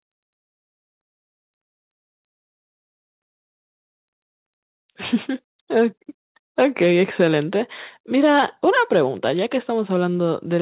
Ok, ok, excelente. Mira, una pregunta, ya que estamos hablando de la